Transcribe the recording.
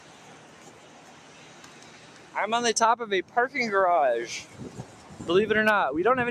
I'm on the top of a parking garage. Believe it or not, we don't have